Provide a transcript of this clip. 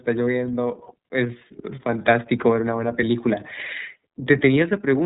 está lloviendo. Es fantástico ver una buena película. Te tenía esa